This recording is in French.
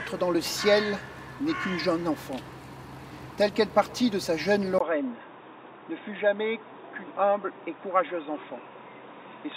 dans le ciel, n'est qu'une jeune enfant. Telle qu'elle partit de sa jeune Lorraine, ne fut jamais qu'une humble et courageuse enfant. Et ce